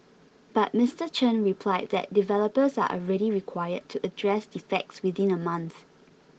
but Mister Chen replied that developers are already required to address defects within a month